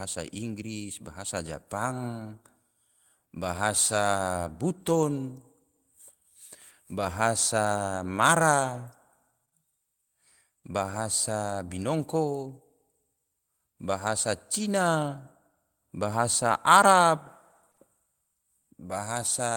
bahasa inggris, bahasa jepang, bahasa buton, bahasa mara, bahasa binongko, bahasa cina, bahasa arab, bahasa